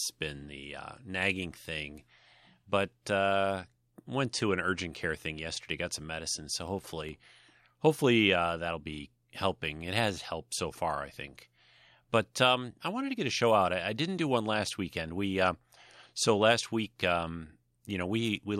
been the uh, nagging thing. But uh, went to an urgent care thing yesterday, got some medicine, so hopefully, hopefully uh, that'll be helping. It has helped so far, I think. But um, I wanted to get a show out. I, I didn't do one last weekend. We uh, so last week, um, you know, we we